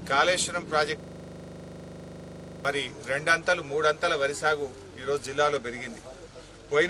Kaleshwaram project మరి రెండంతలు మూడంతల వరి సాగు ఈరోజు జిల్లాలో పెరిగింది పోయిన